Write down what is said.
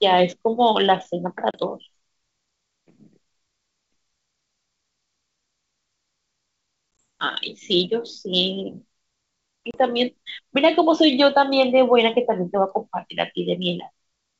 ya es como la cena para todos. Ay, sí, yo sí. Y también, mira cómo soy yo también de buena, que también te voy a compartir a ti de mi helado.